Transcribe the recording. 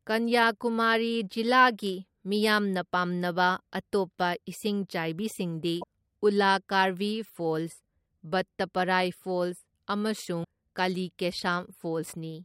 ꯀꯟꯌꯥꯀꯨꯃꯥꯔꯤ ꯖꯤꯂꯥꯒꯤ ꯃꯤꯌꯥꯝꯅ ꯄꯥꯝꯅꯕ ꯑꯇꯣꯞꯄ ꯏꯁꯤꯡꯆꯥꯏꯕꯤꯁꯤꯡꯗꯤ ꯎꯜꯂꯥꯀꯥꯔꯚꯤ ꯐꯣꯜꯁ, ꯚꯠꯇꯥꯄꯥꯔꯥꯏ ꯐꯣꯜꯁ ꯑꯃꯁꯨꯡ ꯀꯥꯂꯤꯀꯦꯁꯥꯝ ꯐꯣꯜꯁꯅꯤ꯫